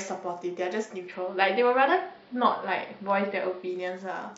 supportive they are just neutral like they would rather not like voice their opinions lah